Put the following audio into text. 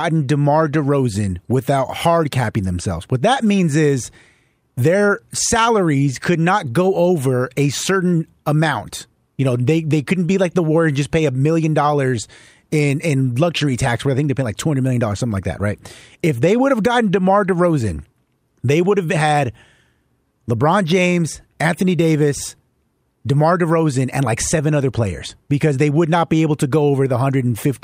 gotten DeMar DeRozan without hard capping themselves. What that means is their salaries could not go over a certain amount. You know, they, they couldn't be like the Warriors just pay a million dollars in in luxury tax, where I think they pay like $200 million, something like that, right? If they would have gotten DeMar DeRozan, they would have had LeBron James, Anthony Davis, DeMar DeRozan and like seven other players because they would not be able to go over the $155